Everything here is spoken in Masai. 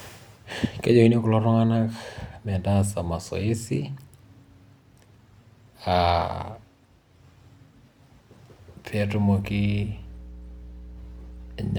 Keyieuni kulo tung'anak metaasa masoesi aa peetumoki